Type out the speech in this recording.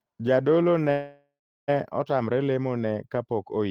Jadolo ne otamre lemo ne kapok